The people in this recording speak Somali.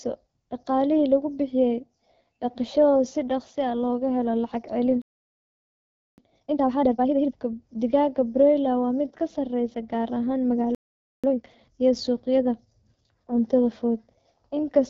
in dhaqaalihii lagu bixiyay dhaqashadooda si dhaqso ah looga helo lacag celin. Intaa waxaa dheer, baahida hilibka digaagga broiler waa mid sareysa, gaar ahaan magaalooyinka iyo suuqyada cuntada fudud. Inkastoo